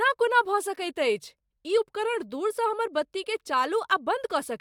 कोना भऽ सकैत अछि! ई उपकरण दूरसँ हमर बत्तीकेँ चालू आ बन्द कऽ